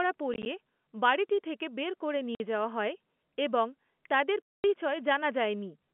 পরিয়ে বাড়িটি থেকে বের করে নিয়ে যাওয়া হয় এবং তাদের পরিচয় জানা যায়নি।